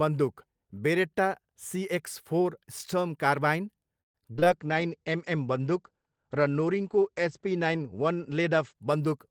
बन्दुक, Beretta CX four Storm carbine, Glock nine MM बन्दुक र Norinco HP nine one lead off बन्दुक